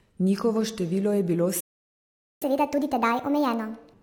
Njihovo število je bilo seveda tudi tedaj omejeno.